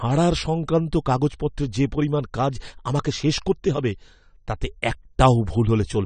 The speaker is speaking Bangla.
ভাঁড়ার সংক্রান্ত কাগজপত্রের যে পরিমাণ কাজ আমাকে শেষ করতে হবে, তাতে একটাও ভুল হলে চলবে